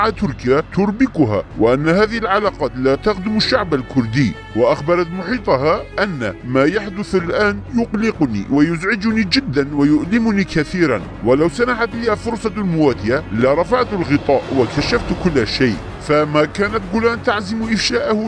تركيا تربكها وأن هذه العلاقات لا تخدم الشعب الكردي وأخبرت محيطها أن ما يحدث الآن يقلقني ويزعجني جدا ويؤلمني كثيرا ولو سنحت لي الفرصة المواتية لرفعت الغطاء وكشفت كل شيء فما كانت جولان تعزم إفشاءه